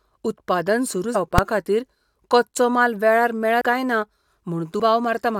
उत्पादन सुरू जावपाखातीर कच्चो माल वेळार मेळत काय ना म्हूण दुबाव मारता